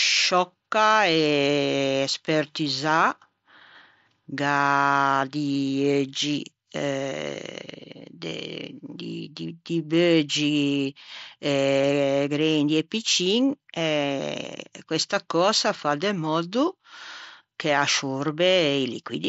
sciòcca e spertusâ a gh'à di euggi eh e di beuggi grendi e piccin e questa cösa a fa de mòddo che a sciorbe i liquidi